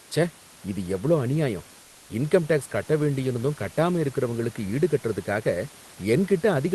ச்சே, இது எவ்ளோ அநியாயம். இன்கம் டேக்ஸ் கட்ட வேண்டியிருந்தும் கட்டாம இருக்கவங்களுக்கு ஈடுகட்டறதுக்காக என்கிட்ட அதிக